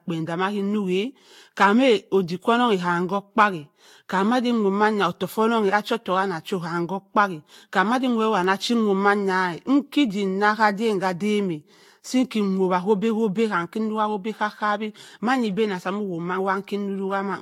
akpen doumna ki nwui kaan a ooddik kwa onnong kam. ko okpa-e kam anaadin nwo ma yia ottoku achi kam ko okpaẹ kam madin nwoewotte anna achi manya idik hanna ka adam ka daun-a si ki wowu oba-oba kam ki nwwa obu-hakawi mayi ebu mowowa ma maki rowah ma